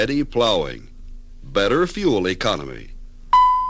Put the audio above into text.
plowing. Better fuel economy.